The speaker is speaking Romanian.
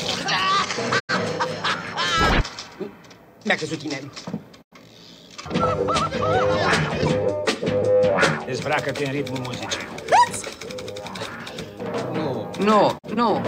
Mi-a căzut inelul. Dezbracă-te în ritmul muzicii. Nu. Nu, nu.